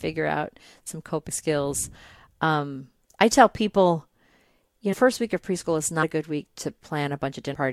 figure out some coping skills. Um, I tell people, you first week of preschool is not a good week to plan a bunch of dinner